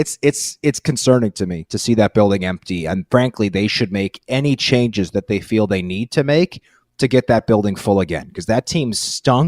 It's it's it's concerning to me to see that building empty, and frankly, they should make any changes that they feel they need to make to get that building full again because that team stunk